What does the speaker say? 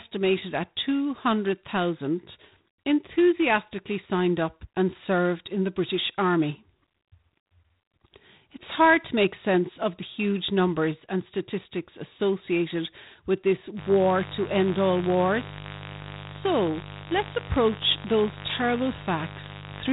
estimated at 200,000, enthusiastically signed up and served in the British Army. It's hard to make sense of the huge numbers and statistics associated with this war to end all wars. So, Let's approach those terrible facts through